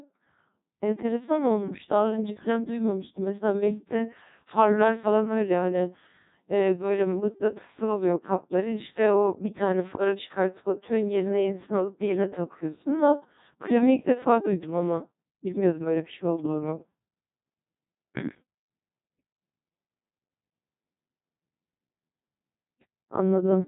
enteresan olmuş. Daha önce krem duymamıştım. Mesela Melk'te farlar falan öyle hani e, böyle mıknatıslı oluyor kapları. İşte o bir tane fara çıkartıp atıyorsun yerine yenisini alıp bir yerine takıyorsun da kremi ilk defa duydum ama bilmiyordum böyle bir şey olduğunu. Anladım.